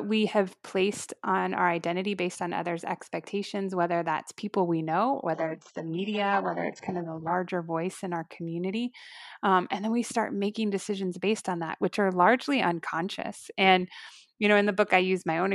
we have placed on our identity based on others' expectations, whether that's people we know, whether it's the media, whether it's kind of the larger voice in our community, um, and then we start making decisions based on that, which are largely unconscious. And you know in the book i use my own